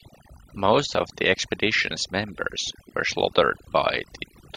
Most of the expedition's members were slaughtered by the